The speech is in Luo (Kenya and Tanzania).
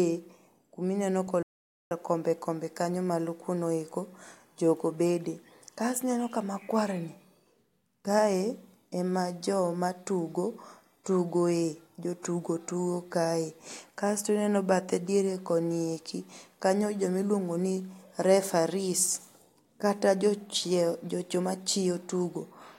Kumineno kolos kombe kombe kanyo malo kunoeko joko bede. Kasto ineno kama kwarni, kae ema joma tugo tugoe. Jotugo tugo kae. Kasto ineno bathe diere konieki kanyo joma iluongo ni referees kata jochiew, jocho machiew tugo